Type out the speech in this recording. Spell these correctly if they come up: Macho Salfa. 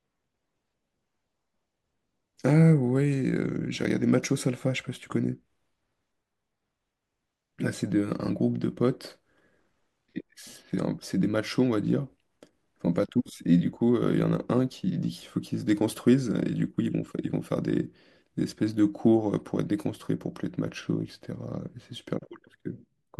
Ah ouais, euh, j'ai regardé Macho Salfa, je sais pas si tu connais. Là, c'est de- un groupe de potes. et C'est un- c'est des machos, on va dire, Enfin, pas tous. Et du coup, euh, il y en a un qui dit qu'il faut qu'ils se déconstruisent. Et du coup, ils vont, fa- ils vont faire des, des espèces de cours pour être déconstruits, pour plus être macho, etc. Et c'est super cool parce que quand